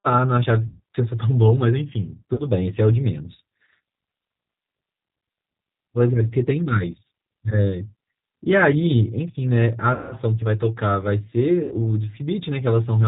não achar que eu sou tão bom, mas enfim, tudo bem, esse é o de menos. Pois é, porque tem mais. É, E aí, enfim, né? A atração que vai tocar vai ser o Disque Beat, né? Que elas são